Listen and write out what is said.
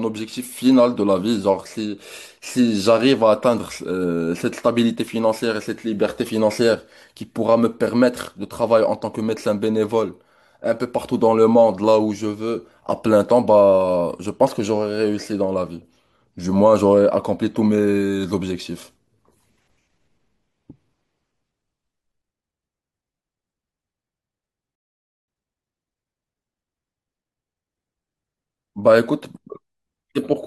objectif final de la vie. Genre, si, si j'arrive à atteindre euh, cette stabilité financière et cette liberté financière qui pourra me permettre de travailler en tant que médecin bénévole un peu partout dans le monde, là où je veux, à plein temps, bah, je pense que j'aurai réussi dans la vie. Du moins, j'aurai accompli tous mes objectifs. Bah écoute, c'est pourquoi,